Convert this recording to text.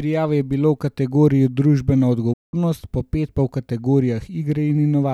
prijav je bilo v kategoriji Družbena odgovornost, po pet pa v kategorijah Igre in